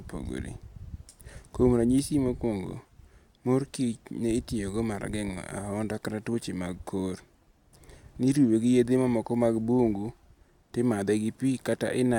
opogore, kuom ranyisi mokuongo, mor kich ne itiyogodo mar gengo' ahonda kata tuoche mag kor, niruwe gi yethe ma moko mag bungu to imathe gi pi kata